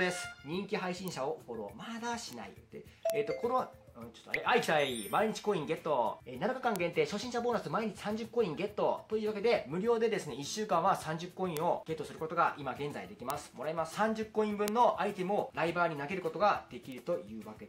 です。人気配信者をフォローまだしないって。えっ、ー、と、この、うん、ちょっとああ、行きたい毎日コインゲット、えー、7日間限定初心者ボーナス毎日30コインゲットというわけで、無料でですね、1週間は30コインをゲットすることが今現在できます。もらいます。30コイン分のアイテムをライバーに投げることができるというわけ